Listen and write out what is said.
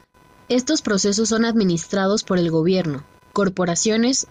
Estos procesos son administradas por el gobierno, corporaciones